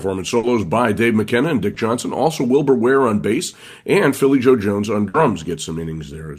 performance solos by Dave McKenna and Dick Johnson, also Wilbur Ware on bass, and Philly Joe Jones on drums get some innings there as